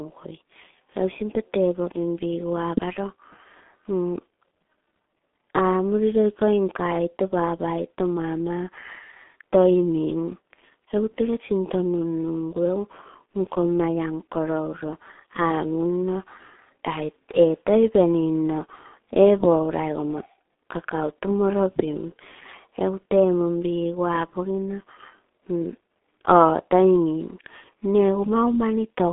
inomui epu sinto tepogim pigu aparo amurilo nkoi papa, mama toi nuim ege tege sinto nun nugu egu nkomai uncle uroo amunoo lai ee toi penimo pou laigoma kakau tamoro pim egu temumpigu apogino oo toi mim nne egu maumani